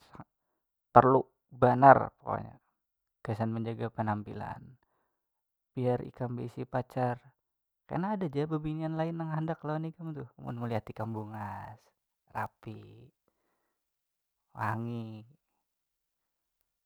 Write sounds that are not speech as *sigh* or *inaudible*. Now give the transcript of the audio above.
*hesitation* perlu banar pokoknya gasan menjaga penampilan biar ikam baisi pacar kena ada ja babinian lain nang handak lawan ikam tuh amun melihat ikam bungas rapi wangi